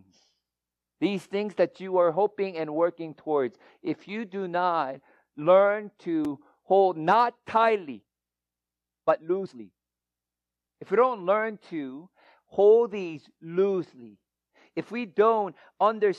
These things that you are hoping and working towards. If you do not learn to hold not tightly, but loosely. If we don't learn to hold these loosely, if we don't understand